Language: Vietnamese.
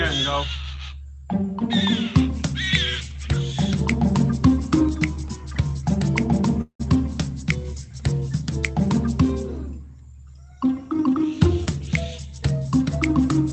không?